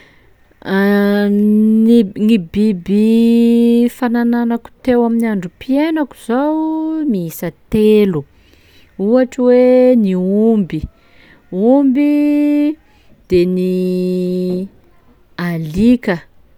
Ny- gny biby fa nananako teo amin'ny androm-piainako miisa telo, ohatry hoe ny omby omby de ny alika